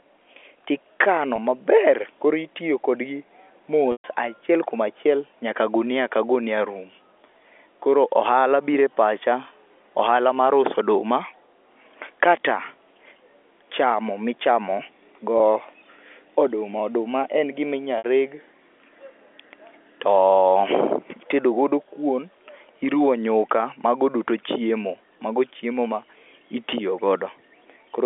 tikano maber koro itiyo kodgi mos achiel kuom achiel nyaka gunia ka gunia rum. Koro ohala biro e pacha, ohala mar uso oduma kata chamo michamo go oduma. Oduma en gima inya reg to itedo godo kuon, iruwo nyuka, mago duto chiemo, mago chiemo maitiyo godo, koro